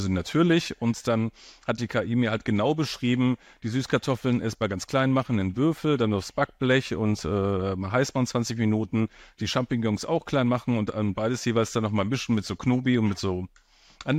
so, natürlich. Und dann hat die KI mir halt genau beschrieben, die Süßkartoffeln erstmal ganz klein machen in Würfel, dann aufs Backblech und äh, mal heiß machen 20 Minuten, die Champignons auch klein machen und ähm, beides jeweils dann nochmal mischen mit so Knobi und mit so